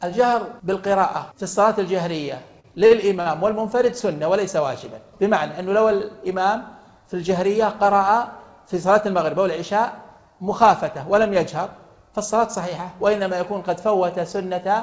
الجهر بالقراءة في الصلاة الجهرية للإمام والمنفرد سنة وليس واجبا بمعنى أنه لو الإمام في الجهرية قرأ في صلاة المغرب أو العشاء مخافته ولم يجهر فالصلاة صحيحة وإنما يكون قد فوت سنة